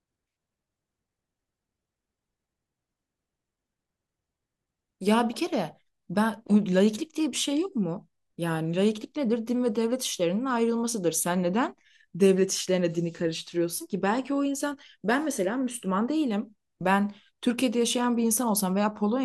Ya bir kere ben u- laiklik diye bir şey yok mu? Yani laiklik nedir? Din ve devlet işlerinin ayrılmasıdır. Sen neden devlet işlerine dini karıştırıyorsun ki? Belki o insan ben mesela Müslüman değilim. Ben Türkiye'de yaşayan bir insan olsam veya Polonya'da